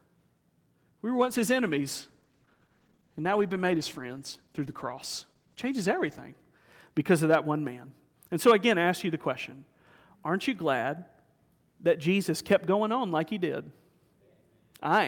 We were once his enemies, and now we've been made his friends through the cross. Changes everything because of that one man. And so, again, I ask you the question Aren't you glad that Jesus kept going on like he did. I